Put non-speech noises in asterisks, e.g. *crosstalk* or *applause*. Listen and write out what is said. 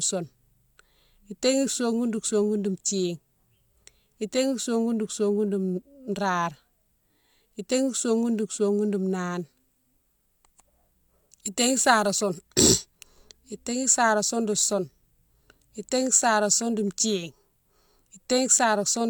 soune, itaghi sogoune di sogoune di thine, itaghi sogoune di sogoune di rare, itaghi sogoune di sogoune di nane, itaghi saré soune, *noise* itaghi saré soune di soune, itaghi saré soune di thine, itaghi saré soune